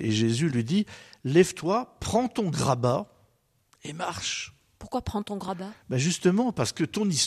Jésus lui dit, lève-toi, prends ton grabat et marche. Pourquoi prends ton grabat ben, Justement, parce que ton